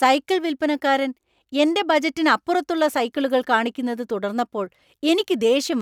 cycle വിൽപ്പനക്കാരൻ എന്‍റെ ബജറ്റിനപ്പുറത്തു ള്ള സൈക്കിളുകൾ കാണിക്കുന്നത് തുടർന്നപ്പോൾ എനിക്ക് ദേഷ്യം